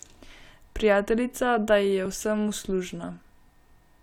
Prijateljica, da ji je v vsem uslužna.